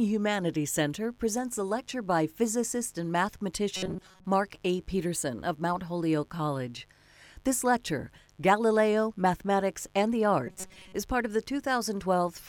Humanities Center presents a lecture by physicist and mathematician Mark A. Peterson of Mount Holyoke College. This lecture, Galileo, Mathematics, and the Arts, is part of the 2012